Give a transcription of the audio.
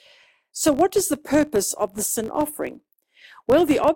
So, what is the purpose of the sin offering? Well, the